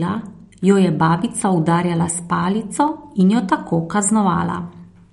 jo je babica udarjala s palico in jo tako kaznovala.